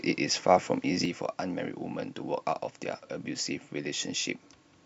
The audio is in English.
IT is far from easy for unmarried women to walk out of their abusive relationships